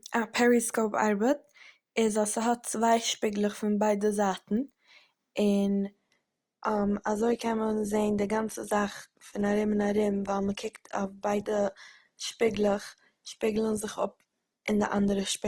א פעריסקאופ ארבעט איז אז ס'האט צוויי שפיגלעך פון ביידע זייטן און אזוי קען מען זען די גאנצע זאך פון ארום און ארום ווייל מ'קוקט אויף ביידע שפיגלעך שפיגלען זיך אפ אין די אנדערע